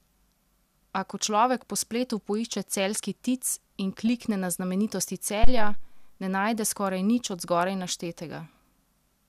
A ko človek po spletu poišče celjski Tic in klikne na znamenitosti Celja, ne najde skoraj nič od zgoraj naštetega.